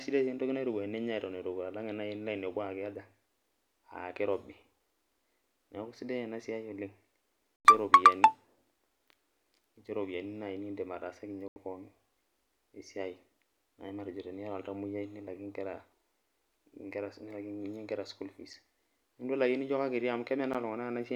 sidai sii entoki teninyia eton irowua, alang eninyia naaji ninepu aa kikja, aa kirobi. neeku isidai ena siai oleng. keropiyiani naaji nidim ataasakinye kewon, esiai naaji matejo teniata oltamoyiai naaji ligira, alaakiny nkera school fees nidol ake nijo kakiti amu kemenaa iltunganak ena siai